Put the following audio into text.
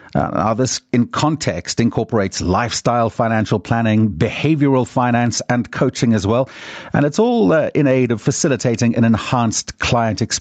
Uh, this in context incorporates lifestyle financial planning, behavioral finance, and coaching as well. And it's all uh, in aid of facilitating an enhanced client